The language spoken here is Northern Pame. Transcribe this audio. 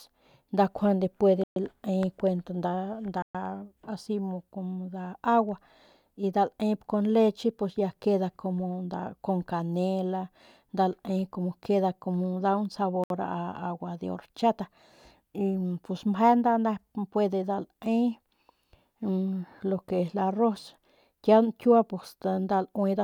nda puede lae njuande puede lae kuent nda nda asi cmo nda agua nda laep con leche y pus ya queda como nda con canela nda lae como queda da un sabor a agua de horchata pues meje nda puede nep ne y lo que es nda arroz kian kiua pues nda laui nda